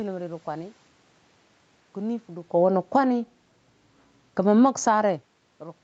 bwiləmri rə kwani, kənni furdə kwauwʊn rə kwani kəmmən məksare rə